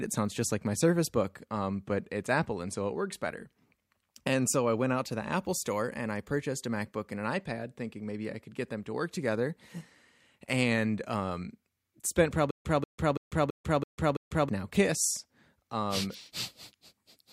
it sounds just like my Surface Book um, but it's Apple and so it works better. And so I went out to the Apple store and I purchased a MacBook and an iPad thinking maybe I could get them to work together and um, spent probably now kiss um,